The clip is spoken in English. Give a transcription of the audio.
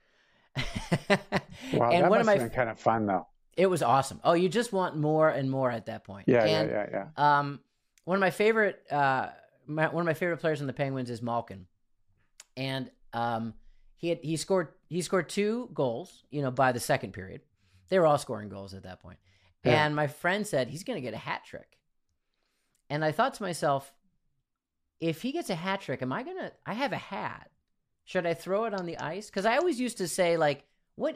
wow, and that one must of my, have been kind of fun though. It was awesome. Oh, you just want more and more at that point. Yeah, and, yeah, yeah, yeah. Um, one of my favorite, uh, my, one of my favorite players on the Penguins is Malkin, and um, he had, he scored he scored two goals. You know, by the second period, they were all scoring goals at that point. Yeah. And my friend said he's going to get a hat trick, and I thought to myself, if he gets a hat trick, am I gonna? I have a hat. Should I throw it on the ice? Because I always used to say, like, what